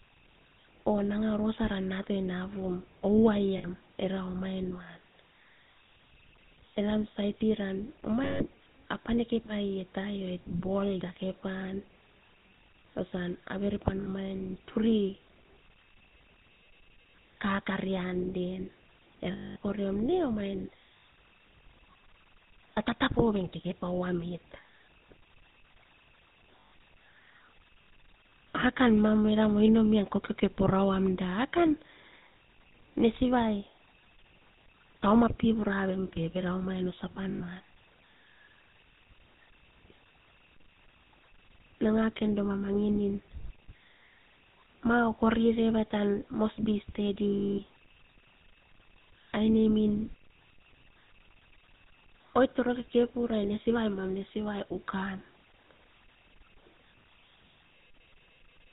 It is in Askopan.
Oh nanga orosan natoi napum ouaiam era omaniavan eram saitin ram eram apanakepaiet pai oit bol dakepan, osina averepan omain turi kakarian iren erakoporio erom ne omain atatapovit kepauvit akan man era oinomian kokioke purauam akan nesivai taumappipuravempep era omain osapanuan, nangaken dova manginin ma okorirevaitan Moresby stadiumi ainemin oit orokekepuriai nesivai nesivai ukan